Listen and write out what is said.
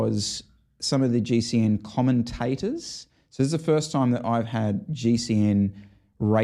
was some of the GCN commentators. So this is the first time that I've had GCN